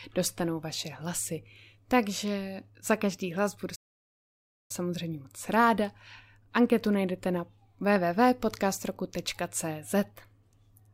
dostanou vaše hlasy. Takže za každý hlas budu samozřejmě moc ráda. Anketu najdete na www.podcastroku.cz.